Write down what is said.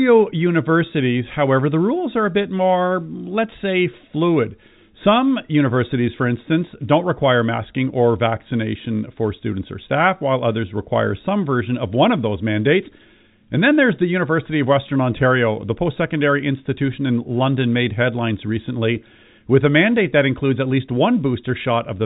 universities, however, the rules are a bit more, let's say, fluid. Some universities, for instance, don't require masking or vaccination for students or staff, while others require some version of one of those mandates. And then there's the University of Western Ontario. The post secondary institution in London made headlines recently with a mandate that includes at least one booster shot of the